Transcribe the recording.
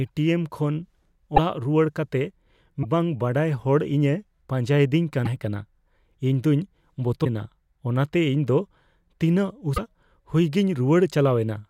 T M ᱠᱷᱚᱱ ᱚᱲᱟᱜ ᱨᱩᱣᱟᱹᱲ ᱠᱟᱛᱮᱫ ᱵᱟᱝ ᱵᱟᱰᱟᱭ ᱦᱚᱲ ᱤᱧᱮ ᱯᱟᱸᱡᱟᱭᱮᱫᱤᱧ ᱠᱟᱱ ᱛᱟᱦᱮᱠᱟᱱᱟ ᱾ ᱤᱧ ᱫᱚᱧ ᱵᱚᱛᱚᱨ ᱞᱮᱱᱟ ᱚᱱᱟᱛᱮ ᱤᱧ ᱫᱚ ᱛᱤᱱᱟᱹᱜ ᱦᱩᱭᱩᱜᱤᱧ ᱨᱩᱣᱟᱹᱲ ᱪᱟᱞᱟᱣᱮᱱᱟ ᱾